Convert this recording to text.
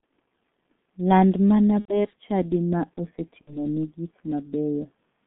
Land mana chadi ma osetimoni gik mabeyo.